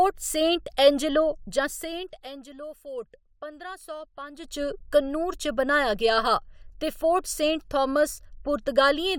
fort Saint Angelo जां Saint Angelo fort पंदरां सौ पंज च कन्नूर च बनाया गेआ हा ते फोर्ट सेंट थामस पुर्तगालियें